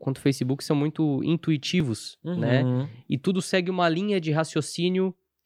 quanto o Facebook são muito intuitivos, uhum. né? E tudo segue uma linha de raciocínio